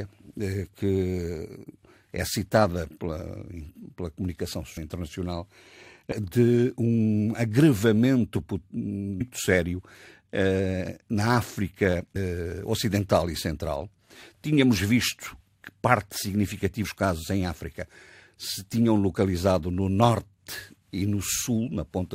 que é citada pela, pela comunicação social internacional de um agravamento muito sério na África Ocidental e Central. Tínhamos visto que parte significativa dos casos em África se tinham localizado no norte e no sul, na ponta